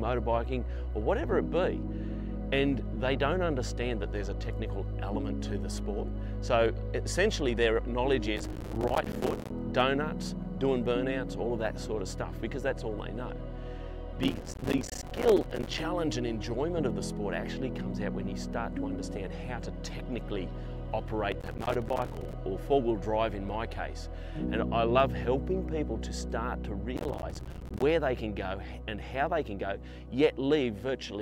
motorbiking, or whatever it be, and they don't understand that there's a technical element to the sport. So essentially their knowledge is right foot, donuts, doing burnouts, all of that sort of stuff, because that's all they know. The, the skill and challenge and enjoyment of the sport actually comes out when you start to understand how to technically operate that motorbike or, or four-wheel drive in my case. And I love helping people to start to realise where they can go and how they can go, yet leave virtually